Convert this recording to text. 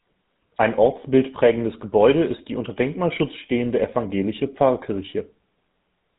Ein ortsbildprägendes Gebäude ist die unter Denkmalschutz stehende evangelische Pfarrkirche.